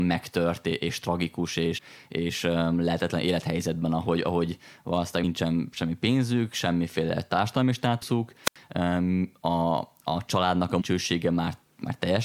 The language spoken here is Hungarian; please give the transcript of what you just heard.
megtört és tragikus és, és lehetetlen élethelyzetben, ahogy, ahogy valószínűleg nincsen semmi pénzük, semmiféle társadalmi státuszuk, a, a családnak a dicsősége már, már teljesen